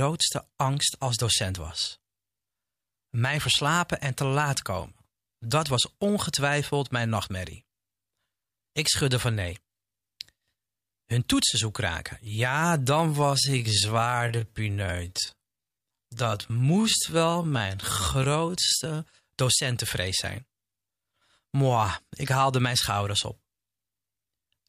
grootste angst als docent was. Mij verslapen en te laat komen. Dat was ongetwijfeld mijn nachtmerrie. Ik schudde van nee. Hun toetsen zoek raken. Ja, dan was ik zwaar de puneut. Dat moest wel mijn grootste docentenvrees zijn. Moa, ik haalde mijn schouders op.